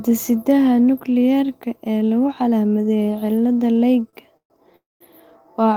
Hidde-sidaha Nukliyeerka ee lagu calaamadeeyay cillada Leighka waa